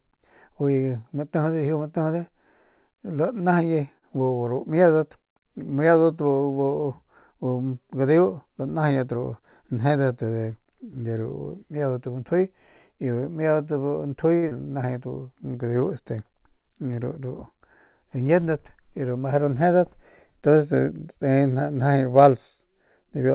uye dijiu matijide lanajayi ru mieudat mieudat bu gadeu lanajayet ru njedat de ru mieudat de bu ntjuy y ru mieudat de bu ntjuy lanajayat bu gadeu este ru ru ñiendat y ru meje ru njedat tuns te njajay bals biu